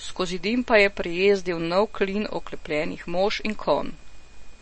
Skozi dim pa je prijezdil nov klin oklepljenih mož in konj.